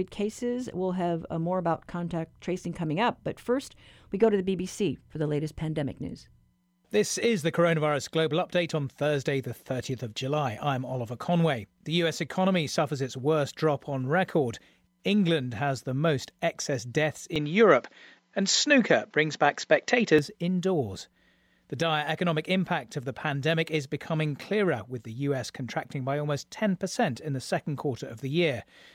cases. We'll have uh, more about contact tracing coming up, but first, we go to the BBC for the latest pandemic news. This is the Coronavirus Global Update on Thursday, the 30th of July. I'm Oliver Conway. The US economy suffers its worst drop on record. England has the most excess deaths in Europe. And snooker brings back spectators indoors. The dire economic impact of the pandemic is becoming clearer, with the US contracting by almost 10% in the second quarter of the year.